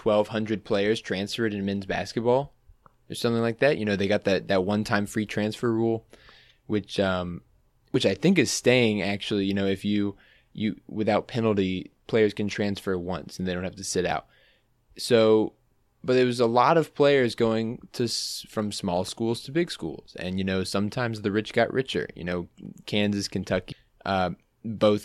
1,200 players transferred in men's basketball or something like that. You know, they got that, that one time free transfer rule, which, um, which I think is staying actually, you know, if you, you, without penalty, players can transfer once and they don't have to sit out. So, but there was a lot of players going to from small schools to big schools, and you know sometimes the rich got richer. You know, Kansas, Kentucky, uh, both